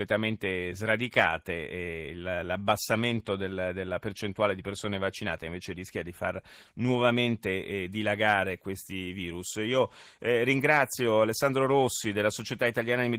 completamente sradicate e l'abbassamento del, della percentuale di persone vaccinate invece rischia di far nuovamente eh, dilagare questi virus. Io eh, ringrazio Alessandro Rossi della Società Italiana di